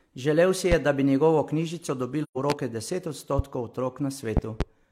Želel si je, da bi njegovo knjižico dobilo v roke deset odstotkov otrok na svetu.